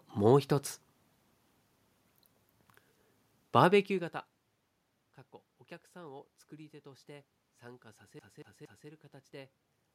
もう一つ。バーベキュー型、かっこお客さんを作り手として参加させる形で